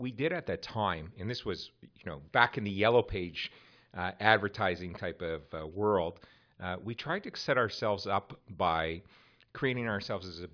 we did at that time, and this was you know back in the yellow page uh, advertising type of uh, world, uh, we tried to set ourselves up by creating ourselves as a